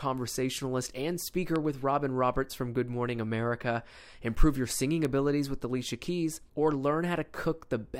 conversationalist and speaker with Robin Roberts from Good Morning America, improve your singing abilities with Alicia Keys, or learn how to cook the